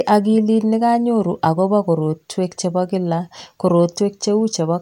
akilit nekanyoru akobo korotwek chebo kila, korotwek cheu chebo